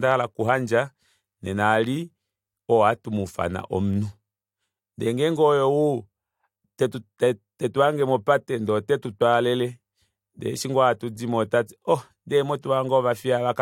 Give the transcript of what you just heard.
ondahala okuyandja nena eli oo ohatumuufana omunhu ndee ngenge oyou tetuhange mopate ndee otetutwalele ndee otati vali ohoo ndee motuwa yange ovafiya